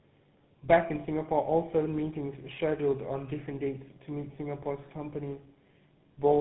back in Singapore all seven meetings scheduled on different dates to meet the Singapore's company board